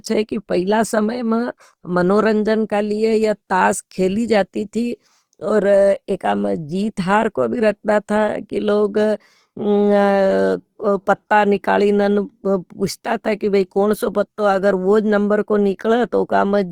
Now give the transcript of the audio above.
है कि पहला समय में मनोरंजन का लिए या टास खेली जाती थी। और एका मैं जीत हार को भी रखता था। कि लोग पत्ता निकाली न पुछता था कि कौन सो पत्तो अगर वोज नंबर को निकल तो का मैं